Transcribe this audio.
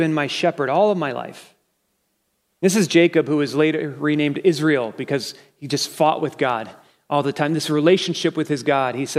been my shepherd all of my life. This is Jacob, who was later renamed Israel because he just fought with God all the time. This relationship with his God, he says,